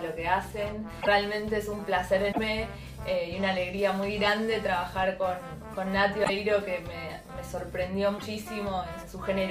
lo que hacen. Realmente es un placer enorme eh, y una alegría muy grande trabajar con, con Nati Oreiro, que me, sorprendió muchísimo en su